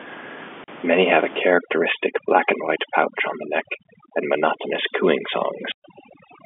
Many have a characteristic black-and-white patch on the neck, and monotonous cooing songs.